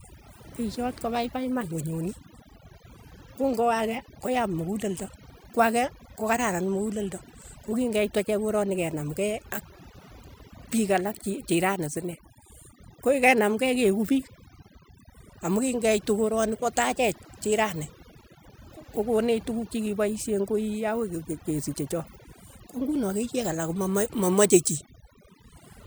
Pichoot kopaipai iman konyoni, ko ng'o akee koya mukuleldo, ko ake kokararan mukuleldo, ko king'eitu achek korani kenam kei ak piik alak, chi- chirani sinee, koikenam kei keeku piik, amu kingeitu korani kotachech chirani, kokenech tukuk chi kikipaishe eng' koi akoi ke- ke- kesiich che- che chook, ko ng'uno keiyeek alak komama mamache chii,